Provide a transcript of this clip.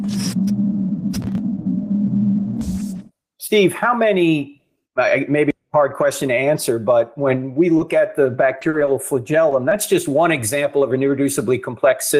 Steve, how many, maybe hard question to answer, but when we look at the bacterial flagellum, that's just one example of an irreducibly complex